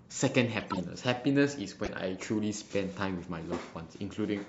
second happiness happiness is when I truly spend time with my loved ones including